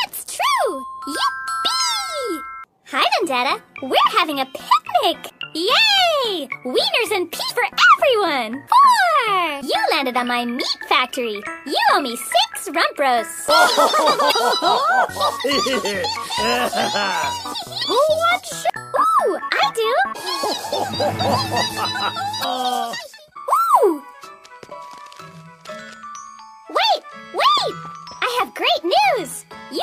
Hi, Vendetta. We're having a picnic. Yay! Wieners and peas for everyone. Four! You landed on my meat factory. You owe me six rump roasts. Who wants Ooh, I do. Ooh! Wait, wait! I have great news